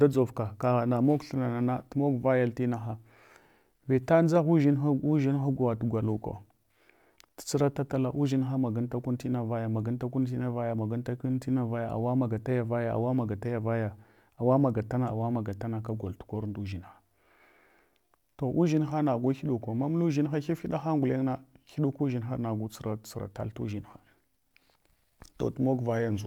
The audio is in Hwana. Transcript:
dadʒovka, kagha na mog thunana tumog vayal tinaha. Vita nzagha udʒinha galuka tutsratala, udʒinha magantaku tina vaya, maganta kun tina vaya, magantakun tina vaya, awa maga taya vaya awa maga taya vaya awa maga tana awa maga tana agol tukor ndudʒinha. To undʒinha hagu inɗuko, mamla udʒinha hifhia han gulengna, inɗuku udʒinhana ngu tsu ratal tudʒinha. To lumog vayal